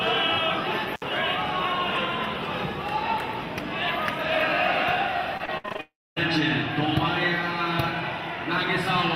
Attention, Tomaya Nagisawa.